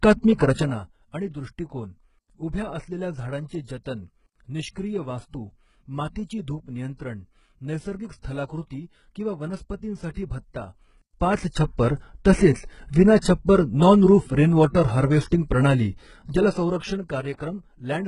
एकात्मिक रचना आणि दृष्टीकोन, उभ्या असलेल्या झाडांचे जतन, निष्क्रिय वास्तू, मातीची धूप नियंत्रण, नैसर्गिक स्थलाकृति किंवा वनस्पतींसाठी भत्ता, पाच छप्पर तसेच विनाछप्पर नॉन रूफ रेनवॉटर हार्वेस्टिंग प्रणाली, जल संरक्षण कार्यक्रम